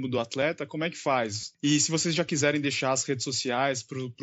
do atleta, como é que faz? E se vocês já quiserem deixar as redes sociais para